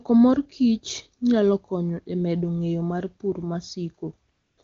mor kich nyalo konyo e medo ng'eyo mar pur masiko.